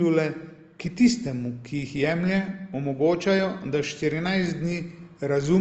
pilule, ki tistemu, ki jih jemlje, omogočajo, da štirinajst dni razume